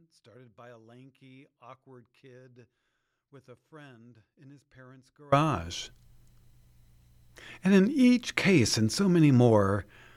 garage. And in each case, and so many more,